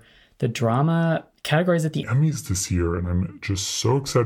the drama categories at the Emmys this year, and I'm just so excited